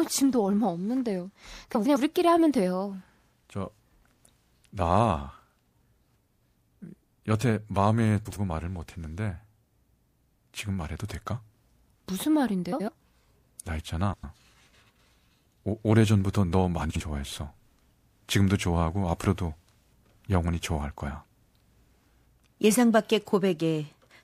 짐도 얼마 없는데요. 그냥 우리끼리 하면 돼요. 저, 나 여태 마음에 두고 말을 못했는데 지금 말해도 될까? 무슨 말인데요? 나 있잖아. 오, 오래전부터 너 많이 좋아했어. 지금도 좋아하고 앞으로도 영원히 좋아할 거야. 예상 밖의 고백에